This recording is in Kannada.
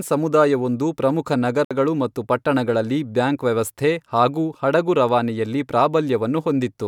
ಸಮುದಾಯವೊಂದು ಪ್ರಮುಖ ನಗರಗಳು ಮತ್ತು ಪಟ್ಟಣಗಳಲ್ಲಿ ಬ್ಯಾಂಕ್ ವ್ಯವಸ್ಥೆ ಹಾಗೂ ಹಡಗು ರವಾನೆಯಲ್ಲಿ ಪ್ರಾಬಲ್ಯವನ್ನು ಹೊಂದಿತ್ತು.